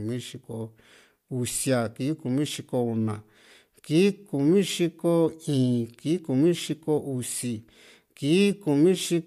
kumi xiko usia kii, kumi xiko una kii, kumi xiko íín kii, kumi xiko usi kii, kumi xiko